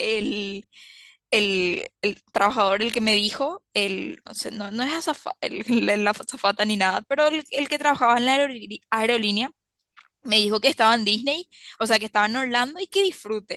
el, el, el trabajador, el que me dijo, el, no sé, no, no es azafa- el- la la azafata ni nada, pero el, el que trabajaba en la aerolí- aerolínea, me dijo que estaba en Disney, o sea, que estaba en Orlando y que disfrute.